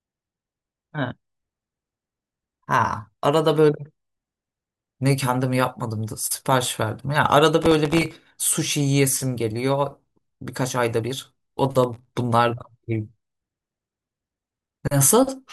Ha. Ha. Arada böyle ne kendimi yapmadım da sipariş verdim. Ya arada böyle bir sushi yiyesim geliyor. Birkaç ayda bir. O da bunlar. Nasıl?